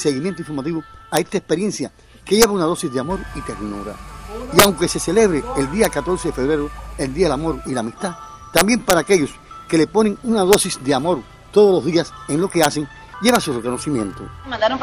seguimiento informativo a esta experiencia que lleva una dosis de amor y ternura. Y aunque se celebre el día 14 de febrero, el Día del Amor y la Amistad, también para aquellos que le ponen una dosis de amor todos los días en lo que hacen era su reconocimiento. Me mandaron